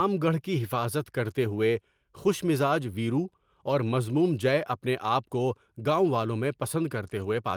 رام گڑھ کی حفاظت کرتے ہوئے، خوش مزاج ویرو اور مذموم جئے اپنے آپ کو گاؤں والوں میں پسند کرتے ہوئے